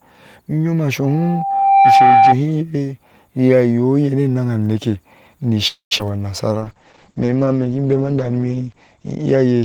unyom ashahum ushe ujɛɛhi eyeh, a ye oye ne naŋa a neke, ni isheu a nasara mema me kin bema da ime in iya ayei a